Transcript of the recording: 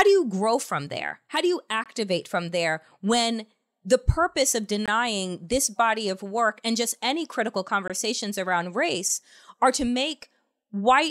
do you grow from there? How do you activate from there when the purpose of denying this body of work and just any critical conversations around race are to make white